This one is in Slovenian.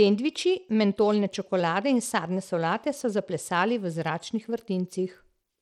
Sendviči, mentolne čokoladke in sadne solate so zaplesali v zračnih vrtincih.